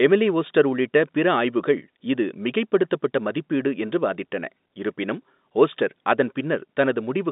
Emily Oster உள்ளிட்ட பிற ஆய்வுகள் இது மிகைப்படுத்தப்பட்ட மதிப்பீடு என்று வாதிட்டன, இருப்பினும் ஓஸ்டர் அதன் பின்னர் தனது முடிவுகளை